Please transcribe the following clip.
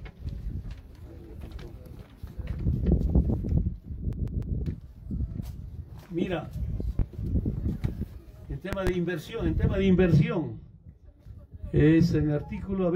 Mira, tema de inversión, en tema de inversión, es en el artículo, a